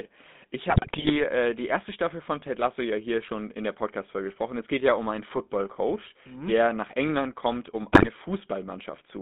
Ich habe die, äh, die erste Staffel von Ted Lasso ja hier schon in der Podcast-Folge gesprochen. Es geht ja um einen Football-Coach, mhm. der nach England kommt, um eine Fußballmannschaft zu